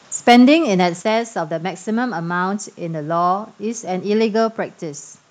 spending in excess of the maximum amount in the law is an illegal practice